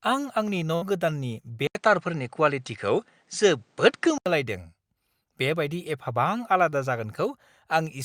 आं आंनि न' गोदाननि बे तारफोरनि क्वालिटिखौ जोबोद गोमोलायदों। बेबायदि एफाबां आलादा जागोनखौ ‌आं